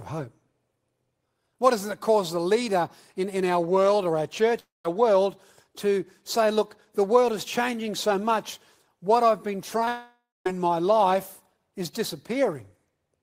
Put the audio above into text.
of hope. What does it cause the leader in, in our world or our church our world to say, look, the world is changing so much, what I've been trained in my life is disappearing.